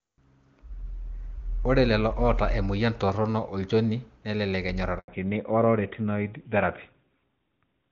Ore lelo otaa emoyian torono olchoni, nelelek enyororakini oral retinoid therapy.